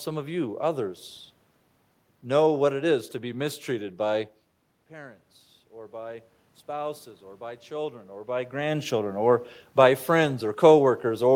some of you, others, know what it is to be mistreated by parents or by spouses or by children or by grandchildren or by friends or coworkers